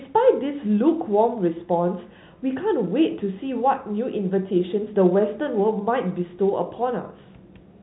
despite this lukewarm response we can't wait to see what new inventions the western world might bestow upon us